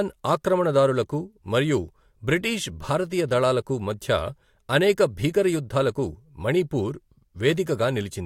ఆక్రమణదారులకు మరియు బ్రిటీష్ భారతీయ దళాలకు మధ్య అనేక భీకర యుద్ధాలకు మణిపూర్ వేదికగా నిలిచింది.